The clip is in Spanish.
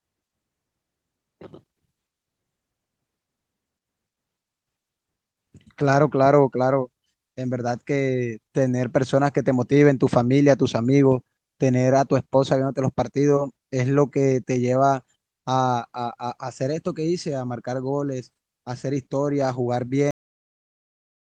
Claro, claro, claro. En verdad que tener personas que te motiven, tu familia, tus amigos, tener a tu esposa viéndote los partidos, es lo que te lleva a, a- a- a hacer esto que hice, a marcar goles, a hacer historia, a jugar bien,